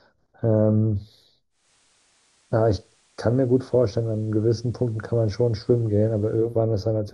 Ähm, Na, ich kann mir gut vorstellen, an gewissen Punkten kann man schon schwimmen gehen, aber irgendwann ist er natürlich